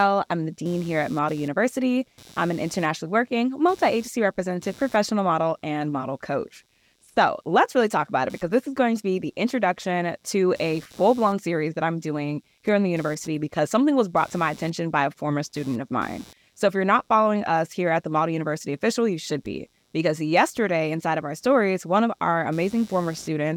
Chél. I'm the dean here at Model University. I'm an internationally working, multi agency represented professional model and model coach. So let's really talk about it because this is going to be the introduction to a full blown series that I'm doing here in the university because something was brought to my attention by a former student of mine. So if you're not following us here at the Model University Official, you should be because yesterday inside of our stories, one of our amazing former students